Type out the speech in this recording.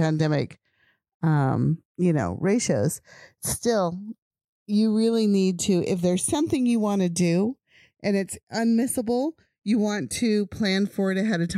pre-pandemic um, you know, ratios, still you really need to if there's something you want to do and it's unmissable, you want to plan for it ahead of